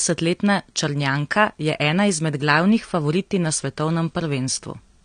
Črnjanka je ena izmed glavnih favoritinj na svetovnem prvenstvu.